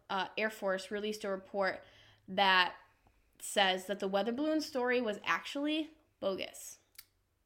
uh, Air Force released a report that says that the weather balloon story was actually bogus.